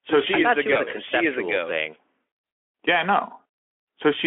So she she's a ghost. she is a ghost. Thing. Yeah, I know. So she's